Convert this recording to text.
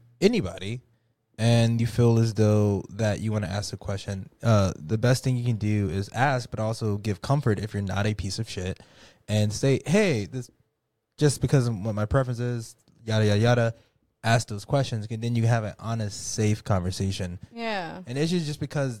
anybody and you feel as though that you want to ask a question, uh, the best thing you can do is ask, but also give comfort if you're not a piece of shit, and say, "Hey, this just because of what my preference is, yada yada yada." Ask those questions, and then you have an honest, safe conversation. Yeah, and it's just because